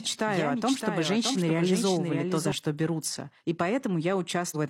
Я мечтаю о том, чтобы женщины реализовывали то, за что берутся, и поэтому я участвую в